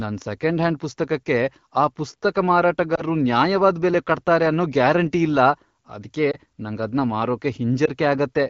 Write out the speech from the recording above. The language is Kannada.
ನನ್ ಸೆಕೆಂಡ್ ಹ್ಯಾಂಡ್ ಪುಸ್ತಕಕ್ಕೆ ಆ ಪುಸ್ತಕ ಮಾರಾಟಗಾರ್ರು ನ್ಯಾಯವಾದ್ ಬೆಲೆ ಕಟ್ತಾರೆ ಅನ್ನೋ ಗ್ಯಾರಂಟಿ ಇಲ್ಲ, ಅದ್ಕೇ ನಂಗದ್ನ ಮಾರೋಕೇ ಹಿಂಜರ್ಕೆ ಆಗತ್ತೆ.